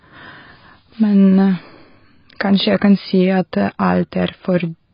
Men kanskje jeg kan si at alt er for